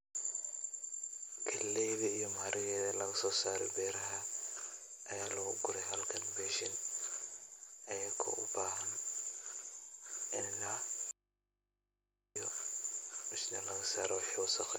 galeyda iyo maharagweda lagasosaro beraha aya Balkan lugure beshin ayago ubahan in lanadifiyo oo lagasaro wixi wasqo